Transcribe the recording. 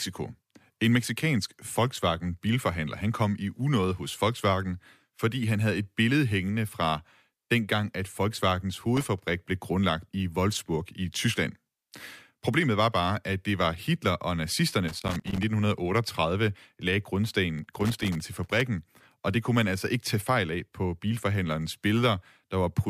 Mexico. En meksikansk Volkswagen bilforhandler, han kom i unåde hos Volkswagen, fordi han havde et billede hængende fra dengang, at Volkswagens hovedfabrik blev grundlagt i Wolfsburg i Tyskland. Problemet var bare, at det var Hitler og nazisterne, som i 1938 lagde grundstenen, grundstenen til fabrikken, og det kunne man altså ikke tage fejl af på bilforhandlerens billeder, der var